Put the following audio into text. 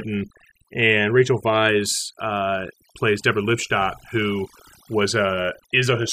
Britain, and Rachel Weisz uh, plays Deborah Lipstadt, who was a is a